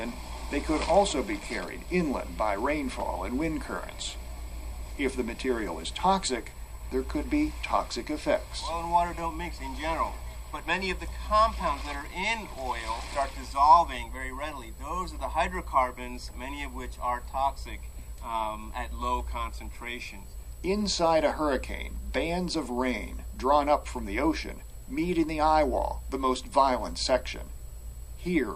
in, they could also be carried inland by rainfall and wind currents. If the material is toxic, there could be toxic effects. Oil and water don't mix in general, but many of the compounds that are in oil start dissolving very readily. Those are the hydrocarbons, many of which are toxic um, at low concentrations. Inside a hurricane, bands of rain drawn up from the ocean meet in the eye wall, the most violent section. Here,